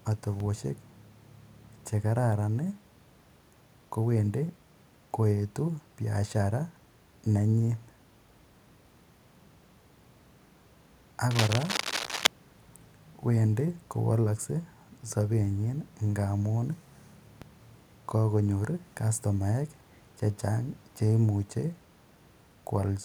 ateposhek che kararan kowendi koetu biashara nenyin. Ak kora wendi kowalaksei sapenyin ngamun kakonyor katsomaek che chang' che imuche ko alchi.